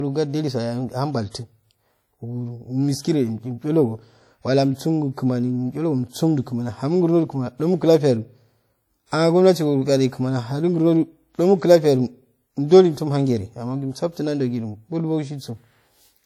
gade jeliso ayan ahan baltu uro miskiruyin umchologo wala umsungu kmani chalago umsungu kmani ahamo grno ju kmani djomo clafiyaju agol kani kmani hare gmrno ju jomo clakya ju umjoli umtom ahan gere amma gisaftun nan jo jogijo bolbolsiso